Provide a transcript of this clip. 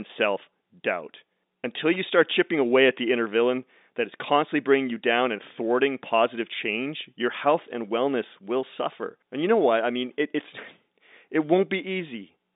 self doubt. Until you start chipping away at the inner villain that is constantly bringing you down and thwarting positive change, your health and wellness will suffer. And you know what? I mean, it, it's, it won't be easy.